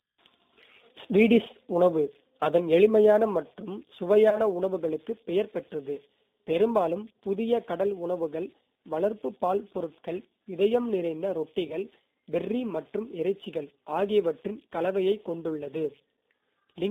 ஸ்வீடிஷ் உணவு அதன் எளிமையான மற்றும் சுவையான உணவுகளுக்கு பெயர் பெற்றது, பெரும்பாலும் புதிய கடல் உணவுகள், வளர்ப்பு பால் பொருட்கள். இதயம் நிறைந்த ரொட்டிகள், பெர்ரி மற்றும் இறைச்சிகள் ஆகியவற்றின் கலவையைக் கொண்டுள்ளது,